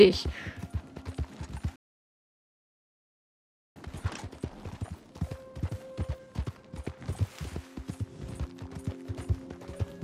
dich.